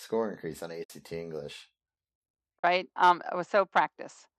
score increase on act english right um so practice